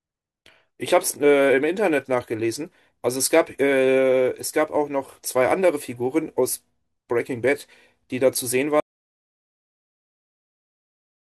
Ich habe es äh, im Internet nachgelesen. Also es gab, äh, es gab auch noch zwei andere Figuren aus Breaking Bad, die da zu sehen waren. Rollstuhl,